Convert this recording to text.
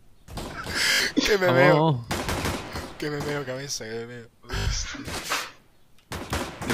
che me veo. Oh. Che me veo cabeza, che me veo. Di